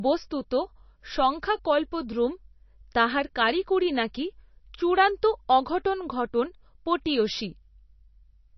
বস্তুত সংখ্যাকল্পদ্রুম, তাহার কারিকূরি নাকি চূড়ান্ত অঘটন ঘটন পটীয়সী